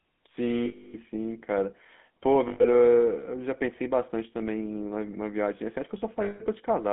Sim, sim, cara. Pô, velho, é, eu já pensei bastante também em uma, uma viagem assim. Acho que eu só faria depois de casado,